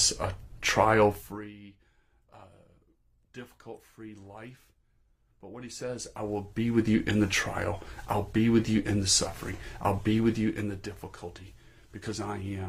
a trial free, uh, difficult free life, but what he says, I will be with you in the trial. I'll be with you in the suffering. I'll be with you in the difficulty because I am